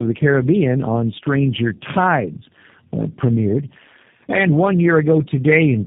of the Caribbean on Stranger Tides uh, premiered. And one year ago today, in